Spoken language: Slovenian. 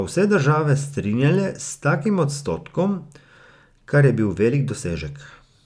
vse države strinjale s takim odstotkom, kar je bil velik dosežek.